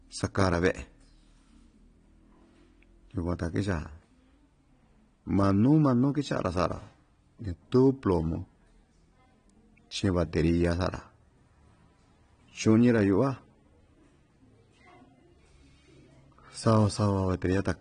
sakaa‑ra ve'e yukuan ta kicha manuu manuu kicha'a‑ra sa'a‑ra ñatu plomo chi'in bateria sa'a‑ra chu'ñi‑ra yu'va sava sava bateria ta